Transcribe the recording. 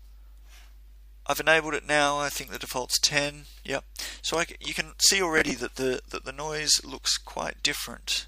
I've enabled it now. I think the default's 10. Yep. So I, you can see already that the that the noise looks quite different,